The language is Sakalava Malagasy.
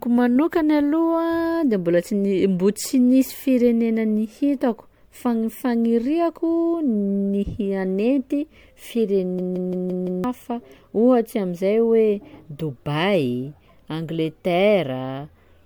manokany aloha de mbola tsy ni- mbo tsy nisy firenena nihitako, fa gny fagniriako ny hianenty firenena hafa ohatsy am'izay hoe Dubaï, Angletera.